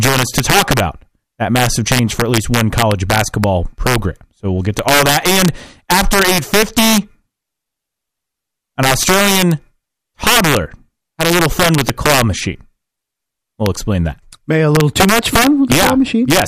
join us to talk about that massive change for at least one college basketball program. So we'll get to all that. And after 850, an Australian toddler had a little fun with the claw machine. We'll explain that. May a little too much fun with the yeah. claw machine? Yes,